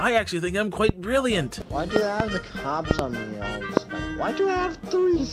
I actually think I'm quite brilliant. Why do I have the cops on me Why do I have three